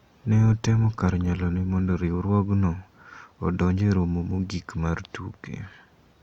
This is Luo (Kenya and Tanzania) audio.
Ne otemo kar nyalone mondo riwruogno odoj e romo mogik mar tuke.